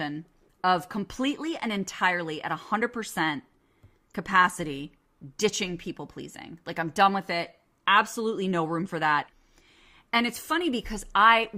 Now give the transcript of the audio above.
of completely and entirely at 100% capacity ditching people pleasing. Like I'm done with it. Absolutely no room for that And it's funny because I,